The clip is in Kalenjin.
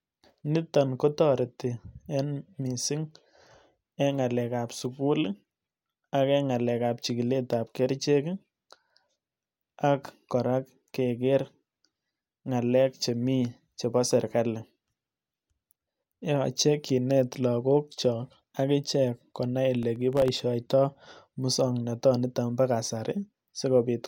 Niton kotoreti missing en ngalekab sugul ak ngalekab kerichek ak kora keker ngalek chemi chebo serkali. yoche kinet logokchok akichek konai ole kiboisiotoi musoknotetab kasari sikobiit